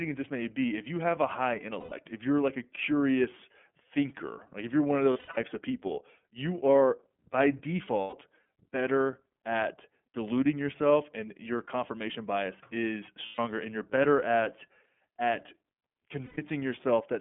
as this may be, if you have a high intellect, if you're like a curious thinker, like if you're one of those types of people, you are by default better at deluding yourself and your confirmation bias is stronger and you're better at at convincing yourself that